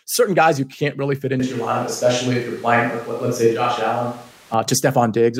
certain guys you can't really fit into your lineup, especially if you're playing, like let's say Josh Allen uh, to Stefon Diggs